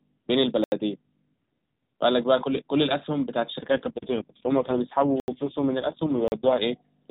بين البلدين فقال لك بقى كل كل الأسهم بتاعت الشركات كانت بتهبط فهم كانوا بيسحبوا فلوسهم من الأسهم ويودوها إيه